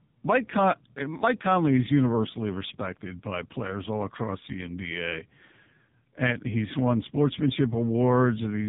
Mike Con- Mike Conley is universally respected by players all across the NBA and he's won sportsmanship awards and he's